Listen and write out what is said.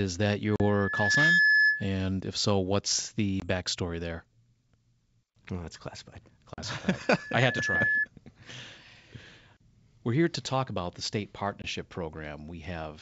that your call sign? And if so, what's the backstory there? Well, that's classified. Classified. I had to try. We're here to talk about the state partnership program. We have